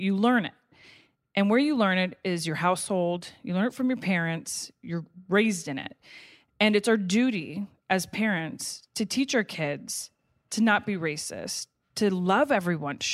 you learn it. And where you learn it is your household, you learn it from your parents, you're raised in it. And it's our duty as parents to teach our kids to not be racist, to love everyone, to